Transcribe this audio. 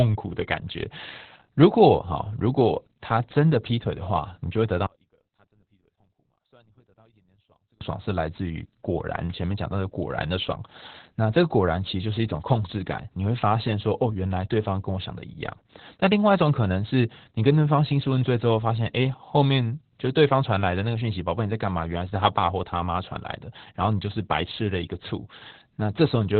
痛苦的感觉。如果哈，如果他真的劈腿的话，你就会得到一个他真的劈腿痛苦嘛？虽然你会得到一点点爽，这个爽是来自于果然前面讲到的果然的爽。那这个果然其实就是一种控制感，你会发现说哦，原来对方跟我想的一样。那另外一种可能是你跟对方兴师问罪之后，发现哎，后面就对方传来的那个讯息，宝贝你在干嘛？原来是他爸或他妈传来的，然后你就是白吃了一个醋。那这时候你就